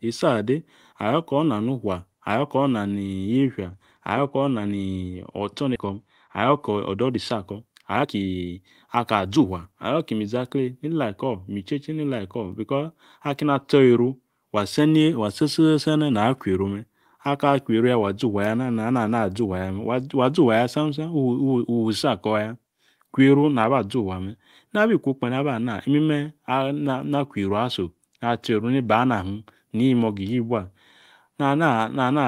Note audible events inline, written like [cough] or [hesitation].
isi ade ayo ko na ufua ayo ko nani yiefya ayo ko inano otsoneje ko ayo ko odo̱do̱ isi ako ayo ki ako azufua ayo mizaklee ilike ko mi cheche ni uke ko becuse akeni atso yieru wa [hesitation] sososo sene na achieru me aka kwienu ya wa zufua ya na [hesitation] wa zufua ya sam sam ufua isi ako ya kwieru naba zufua me̱ Nabi ku naba ana mime [hesitation] na kwieru aso ka chicru ni bana hin ni imo̱ga iyibua [hesitation] Na